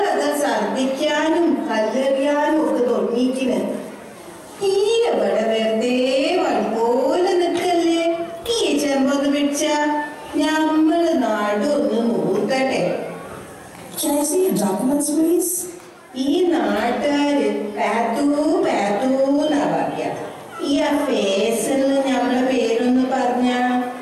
പഠിക്കാനും കല്ലെറിയാനും ഒക്കെ തുടങ്ങിയിട്ടിന് തീരെ ഇവിടെ വെറുതെ വഴിപോലെ നിൽക്കല്ലേ ഈ ചെമ്പൊന്ന് പിടിച്ച ഞമ്മള് നാടൊന്ന് നോക്കട്ടെ ഈ നാട്ടുകാര് പാത്തൂ പാത്തൂന്നാ പറയാ ഈ ആ ഫേസിൽ ഞമ്മളെ പേരൊന്ന് പറഞ്ഞ